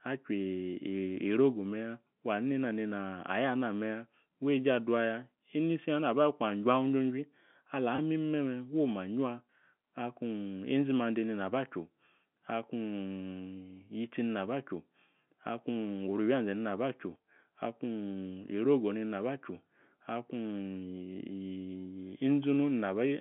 achu iroga me̱ya wa ni nena nina aya na me̱ye wa eeje dua ya inisi yana aba ayo kung ajua ojionjwi. Ala ama imme me wa ma jua akun e̱nze̱ mande naba achu, akung yitsi nina aba achu akung oru owianze̱ nina aba achu akung inzunu nina aba